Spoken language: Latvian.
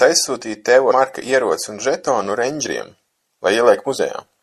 aizsūtīju tēvoča Marka ieroci un žetonu reindžeriem - lai ieliek muzejā.